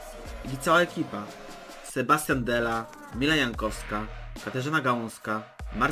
I cała ekipa, Sebastian Della, Mila Jankowska, Katarzyna Gałąska,